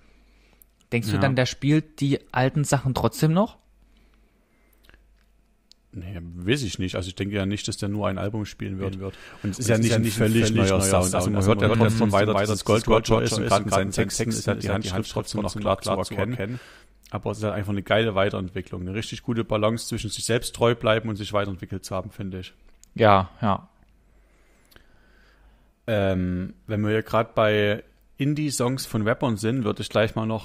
Denkst ja. du dann, der spielt die alten Sachen trotzdem noch? Nee, weiß ich nicht. Also ich denke ja nicht, dass der nur ein Album spielen wird. Und es ist ja nicht ein völlig neuer Sound. Also man hört ja mhm. trotzdem weiter, dass es Gold Roger ist und gerade in seinen Texten ist ja die Handschrift trotzdem noch klar zu erkennen. Aber es ist halt einfach eine geile Weiterentwicklung. Eine richtig gute Balance zwischen sich selbst treu bleiben und sich weiterentwickelt zu haben, finde ich. Ja, ja. Ähm, wenn wir hier gerade bei Indie-Songs von Rappern sind, würde ich gleich mal noch